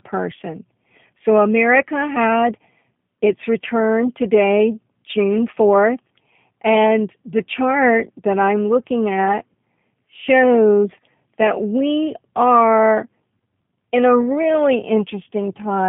person. So America had its return today, June 4th, and the chart that I'm looking at shows that we are in a really interesting time